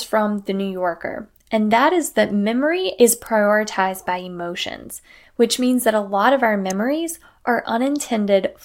from The New Yorker, and that is that memory is prioritized by emotions, which means that a lot of our memories are unintended,